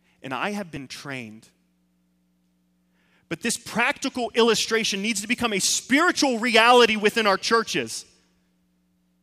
and I have been trained. But this practical illustration needs to become a spiritual reality within our churches.